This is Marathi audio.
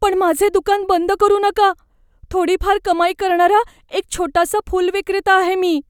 पण माझे दुकान बंद करू नका. थोडीफार कमाई करणारा एक छोटासा फुलविक्रेता आहे मी.